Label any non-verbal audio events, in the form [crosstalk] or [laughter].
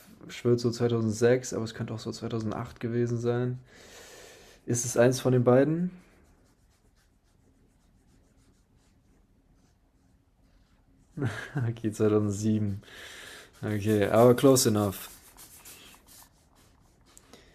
schwirrt so 2006, aber es könnte auch so 2008 gewesen sein. Ist es eins von den beiden? [laughs] Okay, 2007. Okay, aber close enough.